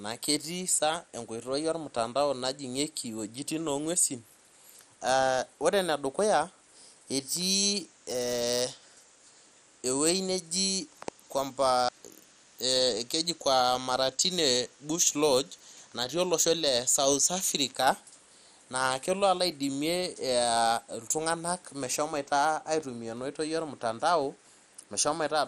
anaa ketii sa enkoitoi ormutandao najingieki wuejitin ongwesi ore enedukuya eruu ewoi naji namatinde bush lonch natii olosho le south Africa na kelo alo aisho ltunganak aitumia enaoitoi ormutandao meshomooto